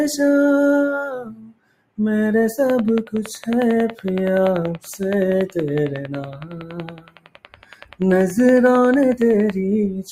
शाम मेरे सब कुछ है पिया से तेरे नाम नजरों ने तेरी